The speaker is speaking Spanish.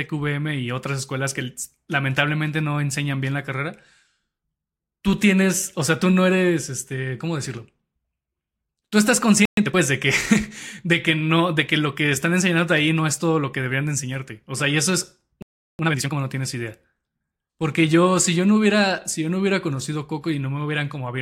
VM y otras escuelas que lamentablemente no enseñan bien la carrera, tú tienes, o sea, tú no eres, este, ¿cómo decirlo? Tú estás consciente, pues, de que, de que no, de que lo que están enseñando ahí no es todo lo que deberían enseñarte. O sea, y eso es una bendición como no tienes idea. Porque yo, si yo no hubiera, si yo no hubiera conocido Coco y no me hubieran como